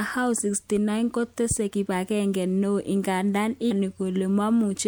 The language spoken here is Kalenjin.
Netanyahu,69,kotese kibagenge neo ingandan iyoni kole moimuche